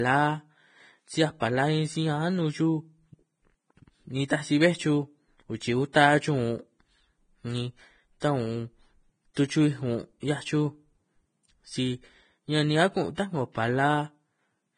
si 'hia pala min si anun xuj ni nitaj si bbéj chuj 'ngo chii uta chuj ñun', ni ta un tuchu'huij un' 'hiaj chuj si ñan nii akun' ta 'ngo pala